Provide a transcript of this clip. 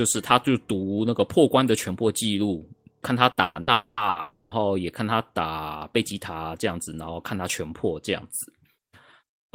是他就读那个破关的全破记录，看他打那霸，后也看他打贝吉塔这样子，然后看他全破这样子。